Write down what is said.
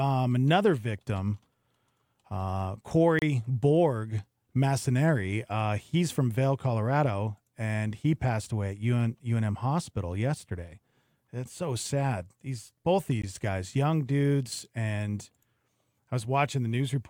um, another victim, uh, Corey Borg Massinari, uh, he's from Vail, Colorado, and he passed away at UN, UNM Hospital yesterday. It's so sad. These both these guys, young dudes, and I was watching the news report